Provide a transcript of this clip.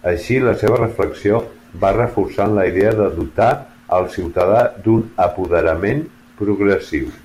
Així, la seva reflexió va reforçant la idea de dotar el ciutadà d'un apoderament progressiu.